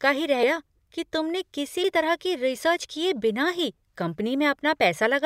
ही रह गया कि तुमने किसी भी तरह की रिसर्च किए बिना ही कंपनी में अपना पैसा लगा